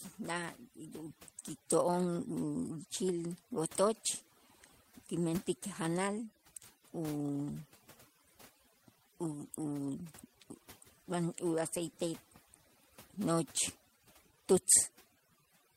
naj kito'on uchil otoch kimentik janal u- u- uwan u aceite noch tutz.